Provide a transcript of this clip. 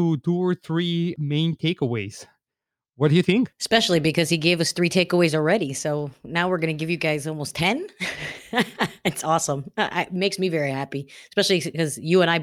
to two or three main takeaways. What do you think? Especially because he gave us three takeaways already. So now we're going to give you guys almost 10. it's awesome. It makes me very happy, especially because you and I